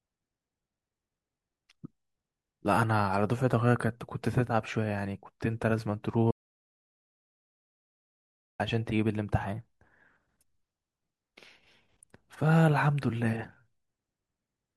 لا انا على دفعه اخويا كنت كنت تتعب شويه يعني كنت انت لازم تروح عشان تجيب الامتحان فالحمد لله